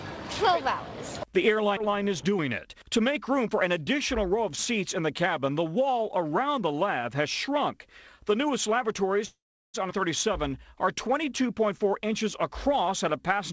12 hours. The airline line is doing it. To make room for an additional row of seats in the cabin, the wall around the lav has shrunk. The newest lavatories on 737 are 22.4 inches across at a passenger's